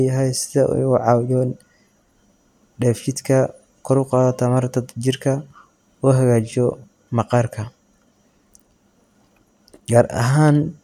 leyahy sida deefshidka inu kor uqado jirka uhagajiyo maqarka gaar ahan